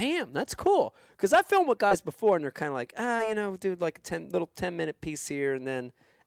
"Damn, that's cool." Because I filmed with guys before, and they're kind of like, "Ah, you know, dude, like a ten little ten minute piece here, and then